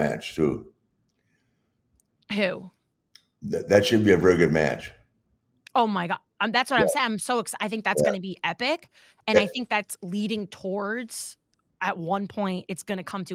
match too. Who? that should be a very good match. Oh my god, um, that's what yeah. I'm saying. I'm so excited. I think that's yeah. going to be epic, and I think that's leading towards. At one point, it's going to come to